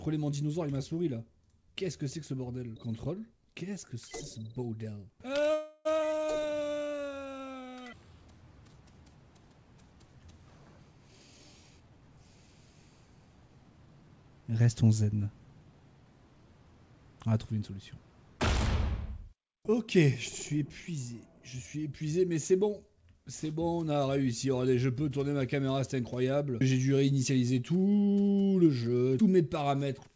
mon dinosaure et ma souris là Qu'est-ce que c'est que ce bordel Contrôle Qu'est-ce que c'est ce bordel euh, Restons zen. On va trouver une solution. Ok, je suis épuisé. Je suis épuisé, mais c'est bon. C'est bon, on a réussi. Regardez, je peux tourner ma caméra, c'est incroyable. J'ai dû réinitialiser tout le jeu, tous mes paramètres,